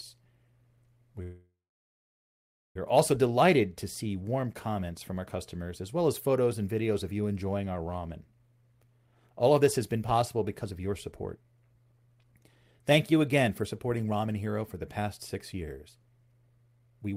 We are also delighted to see warm comments from our customers, as well as photos and videos of you enjoying our ramen. All of this has been possible because of your support. Thank you again for supporting Ramen Hero for the past six years. We